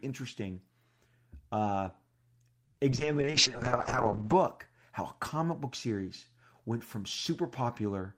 interesting uh, examination of how, how a book, how a comic book series went from super popular